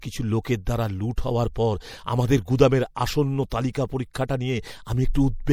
কিছু লোকের দ্বারা লুঠ হওয়ার পর আমাদের গুদামের আসন্ন তালিকা পরীক্ষাটা নিয়ে আমি একটু উদ্বেগে